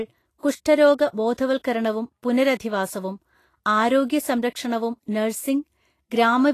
കുഷ്ഠരോഗ ബോധവൽക്കരണവും പുനരധിവാസവും, ആരോഗ്യ സംരക്ഷണവും നഴ്സിങ്,